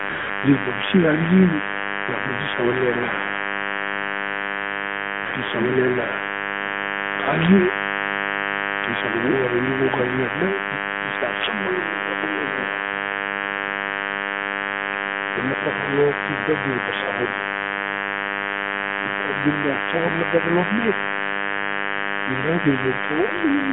diraba wisik arixin lamu disa wale na xaxie disa ruxo xaren disa saxo nangin ana mata xoxolotme. Na mata xoxolot krip ma diraba saxo one ma taim diraba saxo na xoxolotme nemiang diraba oso nawan mule mana